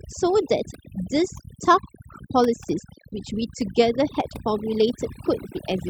so that this tough policies which we together had formulated could be